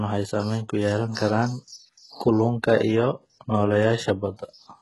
waxay saameyn ku yeelan karaan kalluunka iyo nooleyaasha badda.